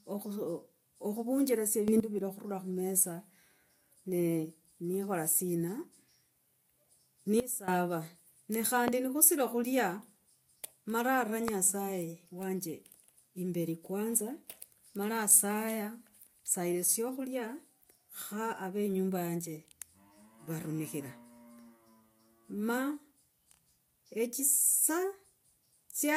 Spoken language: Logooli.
okhu okhuvunjeresia vindu vira khurula khumosa ne, nikhola sina nisava. Ne khandi ni khusiri khulya mara raa nyasaye wanje imberi kwanza, mala saya. Sayira syakhulya kha aveinyumba yanje varumikhire. Ma echisaa